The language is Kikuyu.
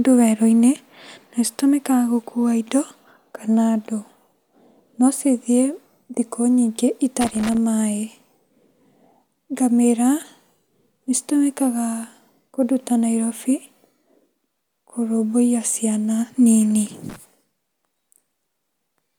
werũinĩ, na citũmĩkaga gũkua indo, kana andũ, no cithiĩ, thikũ nyingĩ itarĩ na maĩ, ngamĩra nĩcitũmĩkaga kũndũ ta Nairobi, kũrũmbũiya ciana nini.